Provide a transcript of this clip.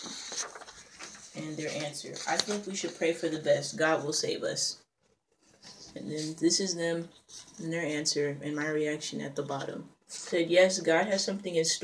and their answer. I think we should pray for the best. God will save us. And then this is them and their answer and my reaction at the bottom. Said, yes, God has something in